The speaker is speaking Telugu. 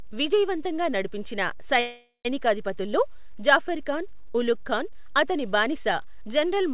విజయవంతంగా నడిపించిన సైనికాదిపతుల్లో జాఫర్ ఖాన్, ఉలుగ్ ఖాన్, అతని బానిస జనరల్